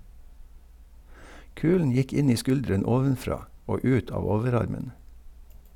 Kulen gikk inn i skulderen ovenfra og ut av overarmen.